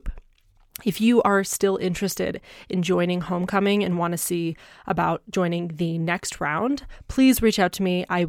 If you are still interested in joining Homecoming and want to see about joining the next round, please reach out to me. I